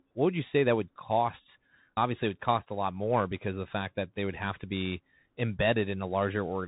what would you say that would cost? Obviously, it would cost a lot more because of the fact that they would have to be embedded in a larger